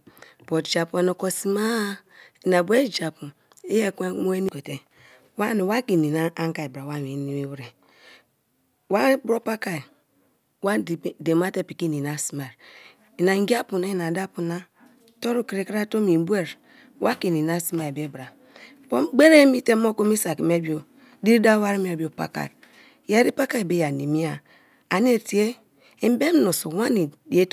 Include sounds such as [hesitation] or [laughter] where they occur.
but japu ani oko sme-a inabio japuu i ekwen nwenii te wani wa ke ini na anga bra mie nimi wra wa bro paki wa debi dein ma tepiki inina sme ina ngiapu na ina daapu na, toru kri kri atomi en bun wa keina na sme be bra [hesitation] gberi emite me saki me bio diri dawo wari me bu paka yeri paka be ye a nimi ya anitie mbee miniso wana ye